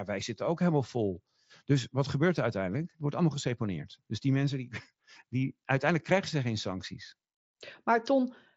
wij zitten ook helemaal vol. Dus wat gebeurt er uiteindelijk? Het wordt allemaal geseponeerd. Dus die mensen, die, die, uiteindelijk krijgen ze geen sancties. Maar Ton,